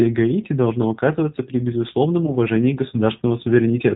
Гаити должно оказываться при безусловном уважении государственного суверенитета.